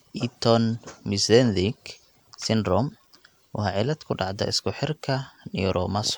Eaton myasthenic syndrome (LEMS) waa cillad ku dhacda isku xirka neuromuscular.